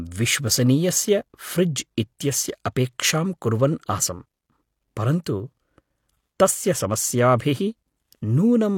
विश्वसनीयस्य fridge इत्यस्य अपेक्षां कुर्वन् आसम्, परन्तु तस्य समस्याभिः नूनं